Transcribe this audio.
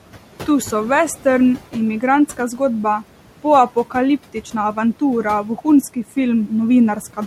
Tu so vestern, imigrantska zgodba, poapokaliptična avantura, vohunski film, novinarska